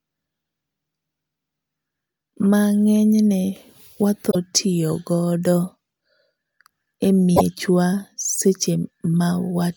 mang'eny ne wathoro tiyo godo emiechwa seche ma